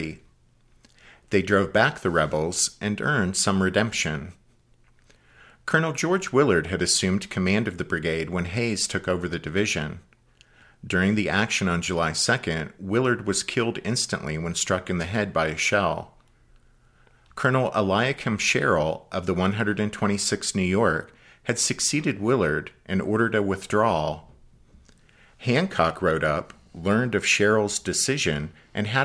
They drove back the rebels and earned some redemption. Colonel George Willard had assumed command of the brigade when Hays took over the division. During the action on July 2nd, Willard was killed instantly when struck in the head by a shell. Colonel Eliakim Sherrill of the 126th New York had succeeded Willard and ordered a withdrawal. Hancock rode up, learned of Sherrill's decision, and had